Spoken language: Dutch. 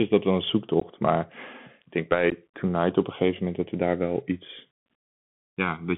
was dat dan een zoektocht. Maar ik denk bij Tonight op een gegeven moment dat we daar wel iets. Ja, dat